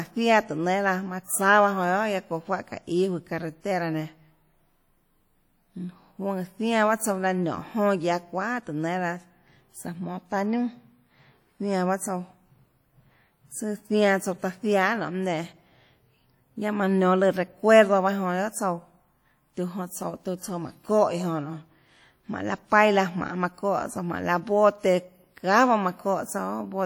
ziaã tùhå nénâ laã manã tsáâ pahâ jonã guiohà guiaâ çounã juáhã íâ juøå carretera nenã zianã tsouã laå niónhå jonã guiaå çuahàtùhå nénâ laã saã jmonå taâ niunà zianã bahâ tsouã sùà zianã tsouã taã ziaã guiohà nonê mønâ nenè guiaâ manã nionå lùã recuerdo pahâ jonã guiohà tsouã tiuã jonã tiuã tsouã mánhå çóhã iã jonã nionê jmánhå laã paila jmánhå manã çóhã tsouã jmánhå laã bote çahà jonã baâ manã çóhã tsouã guiohà